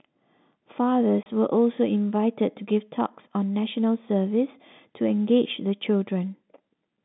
fathers were also invited to give talks on National Service to engage the children